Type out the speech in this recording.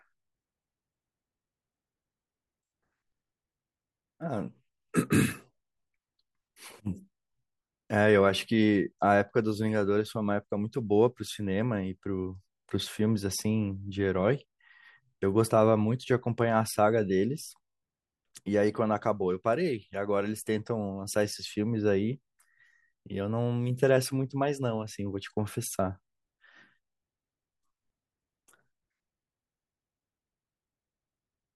Ah, é, eu acho que a época dos Vingadores foi uma época muito boa pro cinema e pro, pros filmes, assim, de herói. Eu gostava muito de acompanhar a saga deles, e aí quando acabou eu parei. E agora eles tentam lançar esses filmes aí, e eu não me interesso muito mais não, assim, vou te confessar.